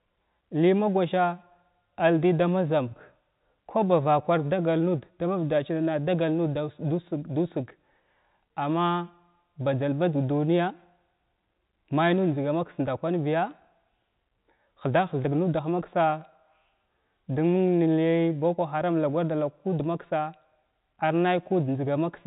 ləy ma ma gosha ardi dama zambag ku vakar dagal nud dama vaya chimana dagal nud dau usg duusg amma bajzal bajzg duniya may nud njzga maks ndakwanbiya htha, hthag nudah maksa din məngləy bokko haram lagwa da lag kud maksa ar nay kud njzga